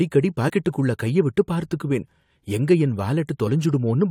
அடிக்கடி பாக்கெட்குள்ள கைய விட்டு பார்த்துக்குவேன், எங்க என் வாலெட் தொலைஞ்சிடுமோன்னு